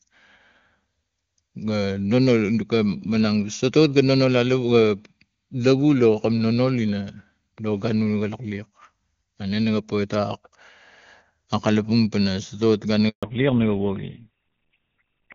lovu lo kam nonol ina ganu ina lak liak a kalapang pana gun lak liak ga woge